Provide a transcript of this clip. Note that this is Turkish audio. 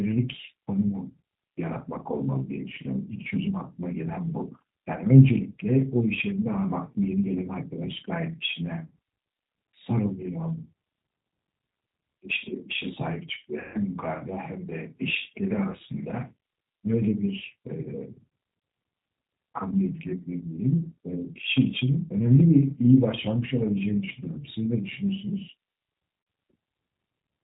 edilirlik konumu yaratmak olmalı diye düşünüyorum. İlk çözüm aklıma gelen bu. Yani öncelikle o iş yerinde "Aa bak bu yeni gelen arkadaş gayet işine sarılıyor, işte işe sahip çıkıyor. Hem yukarıda hem de eşitleri arasında böyle bir e, kabul edilebilirliğin e, kişi için önemli bir iyi başarmış olabileceğini düşünüyorum. Siz ne düşünüyorsunuz?